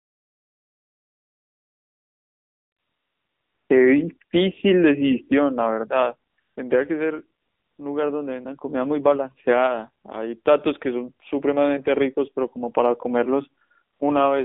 Qué difícil decisión, la verdad. Tendría que ser un lugar donde vendan comida muy balanceada. Hay platos que son supremamente ricos, pero como para comerlos una vez